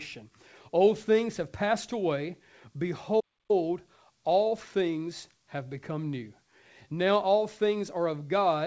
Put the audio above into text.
Old things have passed away. Behold, all things have become new. Now all things are of God,